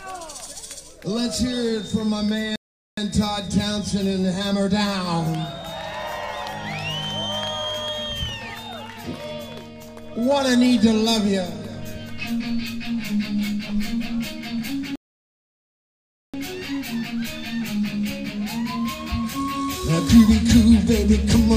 Let's hear it from my man Todd Townsend and Hammer Down. What I need to love you. Groovy cool, baby, come